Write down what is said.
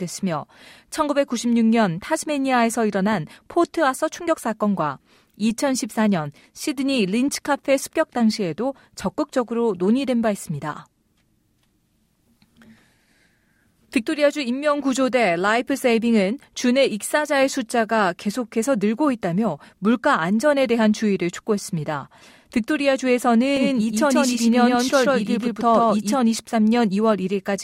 제한됐으며 1996년 타스메니아에서 일어난 포트 아서 충격 사건과 2014년 시드니 린치 카페 습격 당시에도 적극적으로 논의된 바 있습니다. 빅토리아주 인명구조대 라이프세이빙은 주내 익사자의 숫자가 계속해서 늘고 있다며 물가 안전에 대한 주의를 촉구했습니다. 빅토리아 주에서는 2022년 7월 1일부터 2023년 2월 1일까지